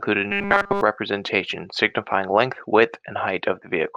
a numerical representation signifying length, width and height of the vehicle.